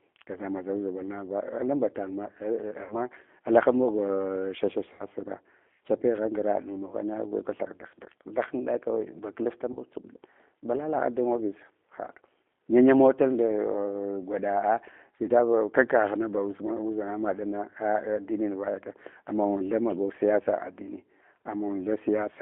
Gaʒa ma zahab zublna va alumbatangma a ama alaha mog shashasasna, kyapegha ngra nunu hana, gwa bathah thah thahan da kawor ba klaftamau tsape, balala dam office ha nyanyamau nda gwaɗa a vita kag kaghna udʒanga maɗana a adinin vayaka, amuntha magu siyasa adini, amontha siyasa